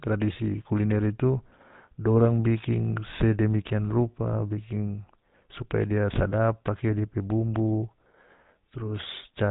tradisi kuliner itu dorang bikin sedemikian rupa bikin supaya dia sadap pake dia pe bumbu trus